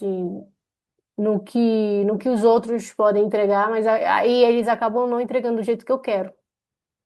assim, no que, no que os outros podem entregar, mas a- aí eles acabam não entregando do jeito que eu quero.